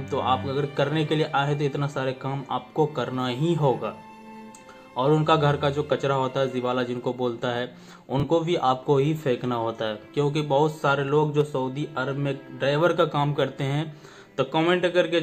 तो आप अगर करने के लिए आए तो इतना सारे काम आपको करना ही होगा और उनका घर का जो कचरा होता है जीवाला जिनको बोलता है उनको भी आपको ही फेंकना होता है क्योंकि बहुत सारे लोग जो सऊदी अरब में ड्राइवर का काम करते हैं तो कमेंट करके